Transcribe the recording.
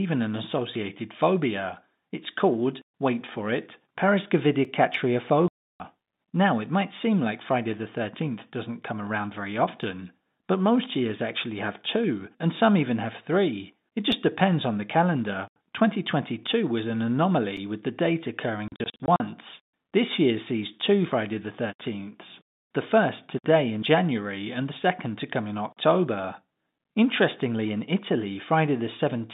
even an associated phobia. It's called, wait for it, paraskevidekatriaphobia. Now, it might seem like Friday the 13th doesn't come around very often, but most years actually have two, and some even have three, it just depends on the calendar. 2022 was an anomaly with the date occurring just once. This year sees two Friday the 13th, the first today in January and the second to come in October. Interestingly, in Italy, Friday the 17th